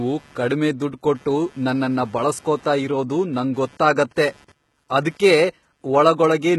ಕಡ್ಮೆ ದುಡ್ಡ್ ಕೊಟ್ಟು ನನ್ನನ್ನ ಬಳಸ್ಕೊತಾ ಇರೋದು ನಂಗೊತ್ತಾಗತ್ತೆ, ಅದ್ಕೇ ಒಳಗೊಳಗೇ